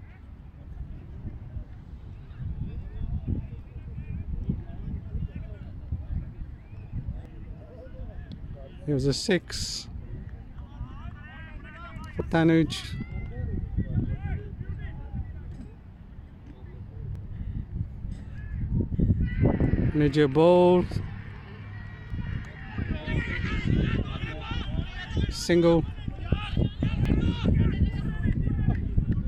It was a six for Tanuj. Major ball. Single.